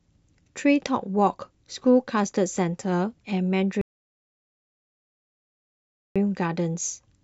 TreeTop Walk School Cluster Centre and Mandarin Gardens